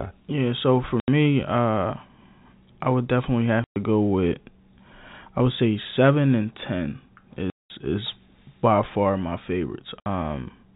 guy? Yeah, so for me, uh, I would definitely have to go with I would say seven and ten is is by far my favorites. Um,